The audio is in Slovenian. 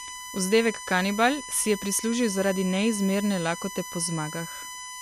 Vzdevek Kanibal si je prislužil zaradi neizmerne lakote po zmagah.